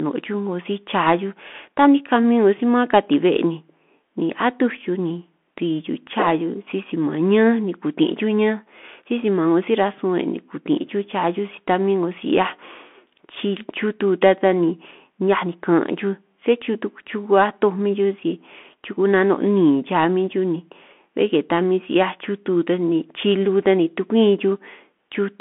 chuj 'ngo si cha chuj tanij kamin 'ngo si mán katin bé' ni, atuj chuj ni ri chuj cha chuj ni sisi man ñanj ni kutin' chuj ñanj sisi man 'ngo si rasun re' ni kutin' chuj cha chuj si ta min 'ngo si 'hiaj chil, chutu ta ta ni ni'hiaj nikan' chuj sé chutu chuku atoj min chuj si chuku nano' níin cha min chuj ni bé ke ta min si 'hiaj chutu ta ni, chilu ta ni tukwin chuj chutu